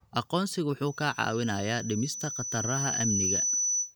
Aqoonsigu wuxuu kaa caawinayaa dhimista khataraha amniga.